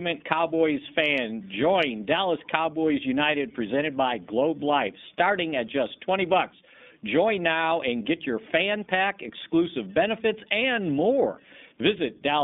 Cowboys fan. Join Dallas Cowboys United presented by Globe Life starting at just 20 bucks. Join now and get your fan pack, exclusive benefits and more. Visit